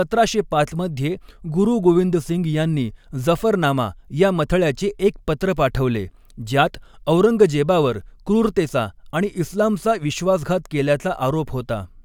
सतराशे पाच मध्ये, गुरु गोविंद सिंग यांनी जफरनामा या मथळ्याचे एक पत्र पाठवले, ज्यात औरंगजेबावर क्रूरतेचा आणि इस्लामचा विश्वासघात केल्याचा आरोप होता.